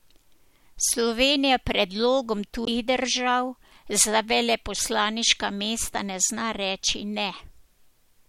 Slovenija predlogom tujih držav za veleposlaniška mesta ne zna reči ne.